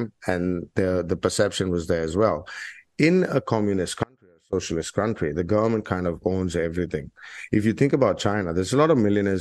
and the the perception was there as well. In a communist socialist country, the government kind of owns everything. If you think about China, there's a lot of millionaires